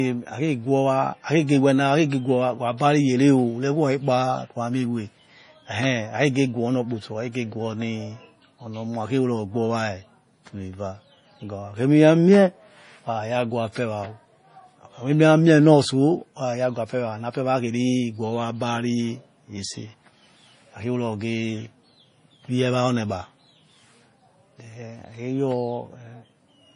hakh guowa hakhei ghe wenawa hakhege gweowa ruebariye ro ureurakhepa ruami weh ekhei hakhege guonor okposto hakhege guoni omo wha eveva ruakha moiemi wamie ruara gheniefewa wakhamoi emiyoamie nor tso ruaraya ghuafewa nefewa kheri ghowa ebariretse harurokhe wie wa oniegbai eh eh hakheyor